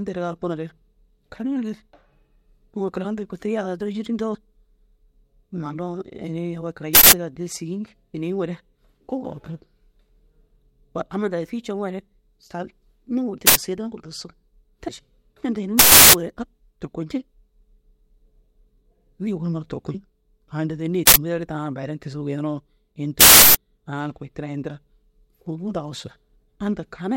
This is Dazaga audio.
uŋko karan tini kôi teru yaga duro jîrintoo au ai kara jehetigaa addi sîgi iniŋoore amma da sîgi ceŋoore tani nûŋur dii daŋur duzug. Te šii inta unu nê gonuŋooe kat turkuŋciŋ nîye gonuŋoore turkuŋci inta deri nê tami deere tani baaden kisirig aaa kôi tira ini tira ita karanere